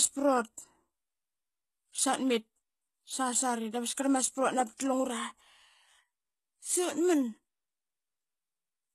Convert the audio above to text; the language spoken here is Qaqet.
asdipmasprot satmit sasari dap askar masprot navat lungra. Da sai utman